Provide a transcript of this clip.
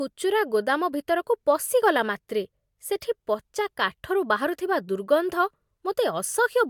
ଖୁଚୁରା ଗୋଦାମ ଭିତରକୁ ପଶିଗଲା ମାତ୍ରେ ସେଠି ପଚା କାଠରୁ ବାହାରୁଥିବା ଦୁର୍ଗନ୍ଧ ମୋତେ ଅସହ୍ୟ